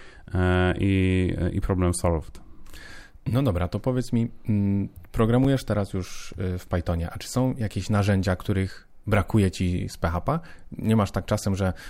i, i problem solved. No dobra, to powiedz mi, mm, programujesz teraz już y, w Pythonie, a czy są jakieś narzędzia, których brakuje ci z PHP? Nie masz tak czasem, że